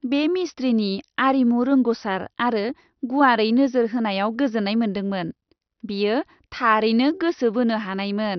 बे मिस्थ्रिनि आरिमु रोंग'सार आरो गुवारै नोजोर होनायाव गोजोन्नाय मोन्दोंमोन। बेयो थारैनो गोसो बोनो हानायमोन।